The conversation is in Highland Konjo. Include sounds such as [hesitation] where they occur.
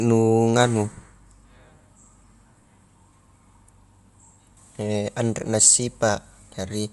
nu nganu, [hesitation] anre na sipa, jari